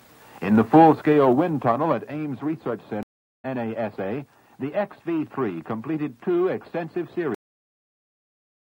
In the full-scale wind tunnel at Ames Research Center NASA, the XV-3 completed two extensive series covering